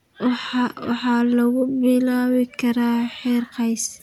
waxaa lagu bilaabi karaa heer qoys.